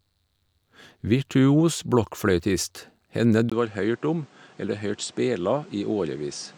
Virtuos blokkfløytist, henne du har høyrt om, eller høyrt spela, i årevis.